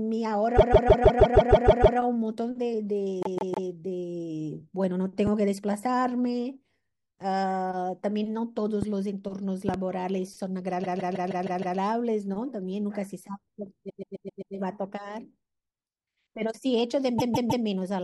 ahorra un montón de, de- de- bueno, no tengo que desplazarme. ah, también no todos los entornos laborales son agradables, ¿no? También nunca se sabe lo que te va a tocar. Pero sí echo de menos a